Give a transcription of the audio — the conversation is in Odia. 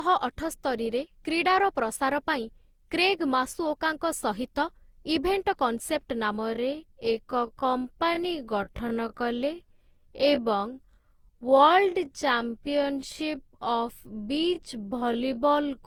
ଅଠସ୍ତରି ରେ, କ୍ରୀଡ଼ାର ପ୍ରସାର ପାଇଁ କ୍ରେଗ ମାସୁଓକାଙ୍କ ସହିତ ଇଭେଣ୍ଟ କନ୍‌ସେପ୍ଟ ନାମରେ ଏକ କମ୍ପାନୀ ଗଠନ କଲେ ଏବଂ ୱାର୍ଲଡ଼୍ ଚାମ୍ପିଅନଶିପ୍‌ ଅଫ୍ ବିଚ୍ ଭଲିବଲକୁ